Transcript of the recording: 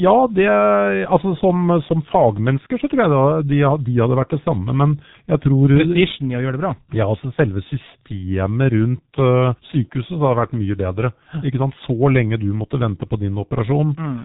Ja, det, altså som, som, fagmennesker så tror jeg da, de, de, hadde vært det samme, men jeg tror Prestisjen i å gjøre det bra? Ja, altså selve systemet rundt uh, sykehuset så hadde vært mye bedre. Ikke sant? Så lenge du måtte vente på din operasjon. Mm.